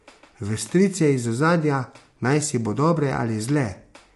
V strice iz ozadja, najsi bo dobre ali zle?